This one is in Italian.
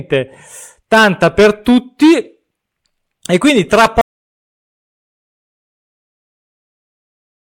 tanta per tutti e quindi tra poco